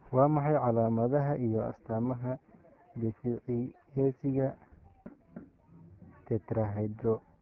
Waa maxay calaamadaha iyo astaamaha deficienciga Tetrahydrobiopterin?